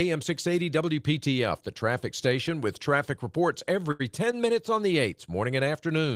AM 680 WPTF, the traffic station, with traffic reports every 10 minutes on the 8s, morning and afternoons.